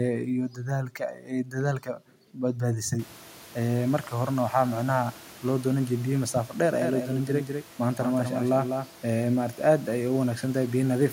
iyo dadalkaa dadalkaa badbadisaay ee markaa horeena waxa micnaha lodonaan jiire biya masaafo dheer aya loodonan jiire mantanaa manshaalah ee ma'aragte aad ayey uu wanagsan tahay biyaa nadiif